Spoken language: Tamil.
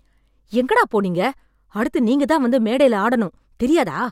எங்கடா போனீங்க? அடுத்து நீங்க தான் வந்து மேடைல ஆடணும். தெரியாதா?